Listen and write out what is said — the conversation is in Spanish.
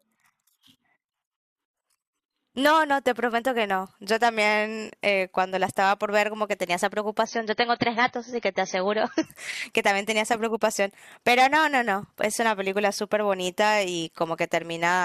No, no, te prometo que no. Yo también, eh, cuando la estaba por ver, como que tenía esa preocupación. Yo tengo tres gatos, así que te aseguro que también tenía esa preocupación. Pero no, no, no. Es una película súper bonita y como que termina